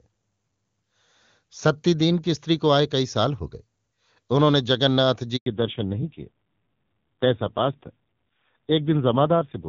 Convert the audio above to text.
सत्तीदीन की स्त्री को आए कई साल हो गए उन्होंने जगन्नाथ जी के दर्शन नहीं किए पैसा पास था एक दिन जमादार से